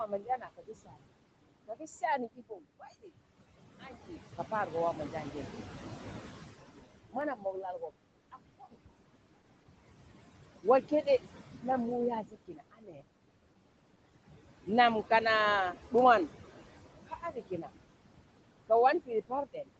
waamonjaana ka gi saani, kagi saani iko waizi, anki ka paadgo waamonjaanjeṇ kina, manam mok lalgo a kong, waa keɗe nam mu yaazi kina a ne, nam kana ɗuman, ka adi kina ka wan pidi par ɗen,